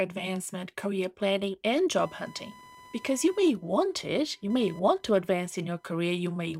advancement, career planning, and job hunting. Because you may want it, you may want to advance in your career, you may